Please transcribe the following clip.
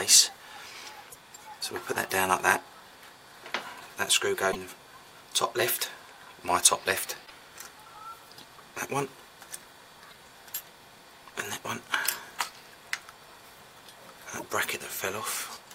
base. So we put that down like that. That screw goes in top left, my top left. That one. And that one. That bracket that fell off